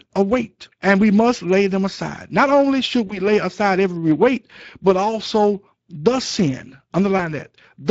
a weight, and we must lay them aside. Not only should lay aside every weight, but also the sin, underline that, the